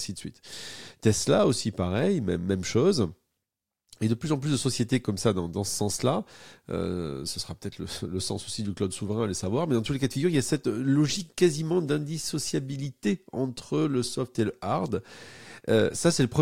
ainsi de suite. Tesla aussi pareil, même, même chose. Et de plus en plus de sociétés comme ça, dans, ce sens-là, euh, ce sera peut-être le, sens aussi du cloud souverain, allez savoir, mais dans tous les cas de figure, il y a cette logique quasiment d'indissociabilité entre le soft et le hard. Euh, ça, c'est le premier